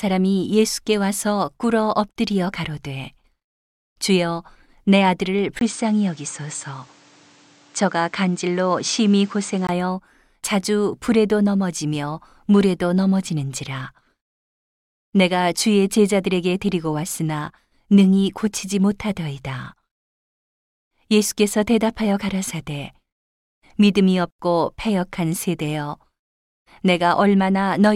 사람이 예수께 와서 꿇어 엎드리 가로되 주여 내 아들을 불쌍히 여기소서 저가 간질로 심히 고생하여 자주 불에도 넘어지며 물에도 넘어지는지라. 내가 주의 제자들에게 데리고 왔으나 능히 고치지 못하더이다. 예수께서 대답하여 가라사대, 믿음이 없고 패역한 세대여, 내가 얼마나 너희와